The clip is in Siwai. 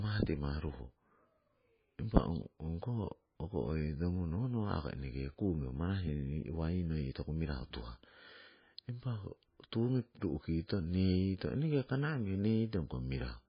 amah tima ruho. Impah ongkoh hoko oiri tonguhnong ho nawa'ko eneke kungi marasini uwa yii noi toku mirahu tuhah. Impako tuungi ru'kitong neyitong, eneke kana'miho neyitongko ho mirahu,